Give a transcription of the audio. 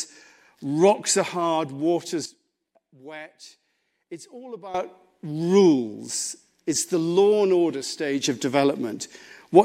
rocks are hard, water's wet. It's all about rules. It's the law and order stage of development. What